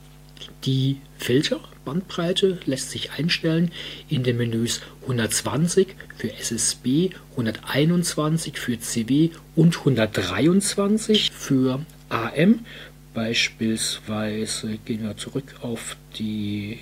Die Filterbandbreite lässt sich einstellen in den Menüs 120 für SSB, 121 für CW und 123 für AM. Beispielsweise gehen wir zurück auf die